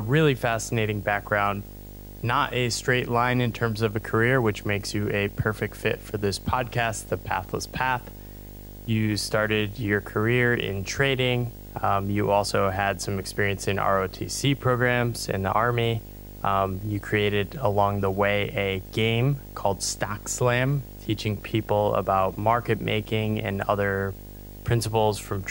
really fascinating background, not a straight line in terms of a career, which makes you a perfect fit for this podcast, The Pathless Path. You started your career in trading. Um, you also had some experience in ROTC programs in the Army. Um, you created along the way a game called Stock Slam, teaching people about market making and other principles from